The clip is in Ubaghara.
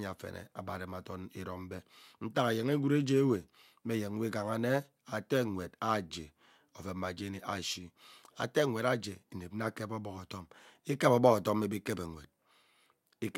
fene ebe rem adom irom be ntak irene ngwure jewe meeyen we ighanne atee nwet ajee oven mma jeni ashii atee nwet ajee inep anaa akep obog odom. Ikep ogbog odam mme gba ikevi, rene nwet, ikep